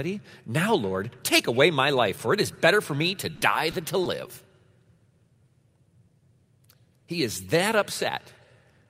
Now, Lord, take away my life, for it is better for me to die than to live. He is that upset